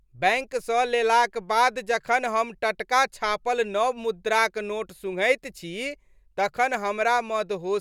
बैंकसँ लेलाक बाद जखन हम टटका छापल नव मुद्राक नोट सुँघैत छी तखन हमरा मदहोशी